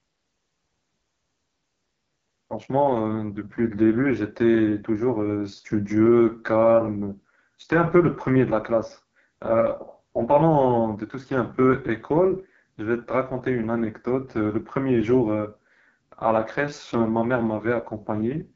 Franchement, euh, depuis le début, j'étais toujours euh, studieux, calme. J'étais un peu le premier de la classe. Euh, en parlant de tout ce qui est un peu école, je vais te raconter une anecdote. Euh, Le premier jour, euh, à la crèche, euh, ma mère m'avait accompagné.